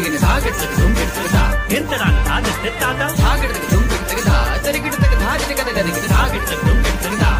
kit धा kit तक दुम किट तक धा हिंतरान धा दत्त दादा धा किट तक दुम किट तक धा धर किट तक धा किट कद कद किट धा किट तक दुम किट तक